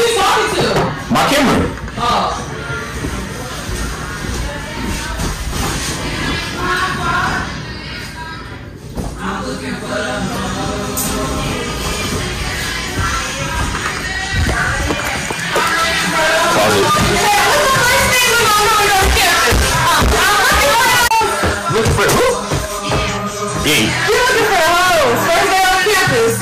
you talking to? My camera. Oh. Closet. Yay.